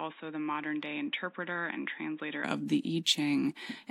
also the modern day interpreter and translator of the I Ching, an